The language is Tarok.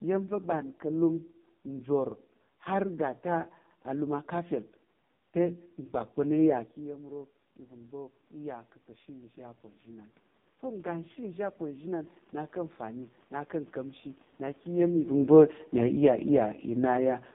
iya̱m va̱ ɓan ka̱ lum njur har ga ta alum a ka̱ fel te mpak pa̱ na va̱ ka̱ iya̱m vəngva̱ iya ko ka̱ she nzhi aponzhinan to ngga shizhi aponzhinan ta na ka̱ nfani na ka̱ nkamshi na ka̱ iya̱m ivəngva̱ na iya ya i na yi a